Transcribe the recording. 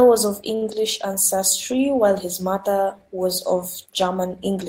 was of English ancestry, while his mother was of German-English